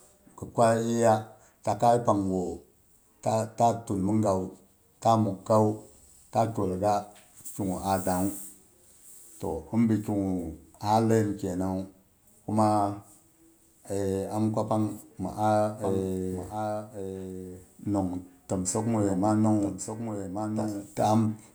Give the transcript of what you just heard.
gi kwa yiiya takai pangu ta tulmigawu ta mukgawu ta kyolga kigu a, dangngu. To hibi kiga ha ləiyim kenangngu. kuma am kwa pang mi aa nong təmsok guye ma nongngyəi